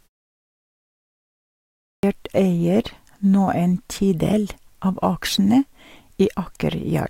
Havyard eier nå en tidel av aksjene i Aker